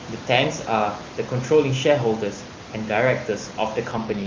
the Tangs are the controlling shareholders and directors of the company